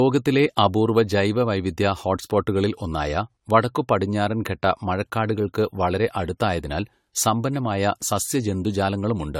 ലോകത്തിലെ അപൂർവ ജൈവവൈവിധ്യ ഹോട്ട്സ്പോട്ടുകളിൽ ഒന്നായ വടക്കുപടിഞ്ഞാറൻഘട്ട മഴക്കാടുകൾക്ക് വളരെ അടുത്തായതിനാൽ സമ്പന്നമായ സസ്യജന്തുജാലങ്ങളുമുണ്ട്.